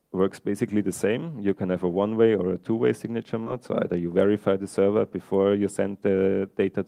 works basically the same. You can have a one-way or a two-way signature mode, so either you verify the server before you send the data